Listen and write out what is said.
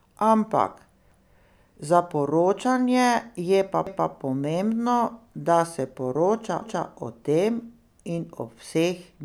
Ampak za poročanje je pa pomembno, da se poroča o tem in o vseh